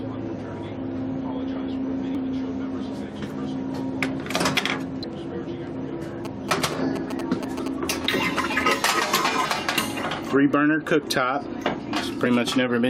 three burner cooktop. It's pretty much never been